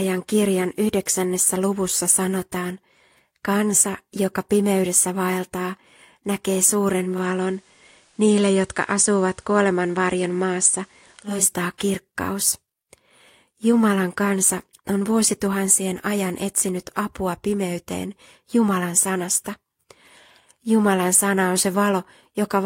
kirjan yhdeksännessä luvussa sanotaan, kansa, joka pimeydessä vaeltaa, näkee suuren valon. Niille, jotka asuvat kuoleman varjon maassa, loistaa kirkkaus. Jumalan kansa on vuosituhansien ajan etsinyt apua pimeyteen Jumalan sanasta – Jumalan sana on se valo, joka